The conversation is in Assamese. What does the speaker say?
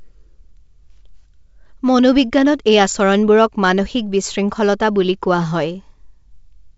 মনোবিজ্ঞানত এই আচৰণবোৰক মানসিক বিশৃংঙ্খলতা বুলি কোৱা হয়।